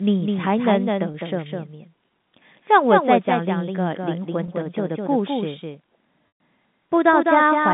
你才能得赦免。让我再讲另一个灵魂得救的故事。布道家怀